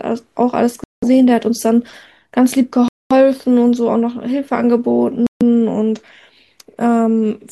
alles, auch alles gesehen, der hat uns dann ganz lieb geholfen und so auch noch Hilfe angeboten und ähm,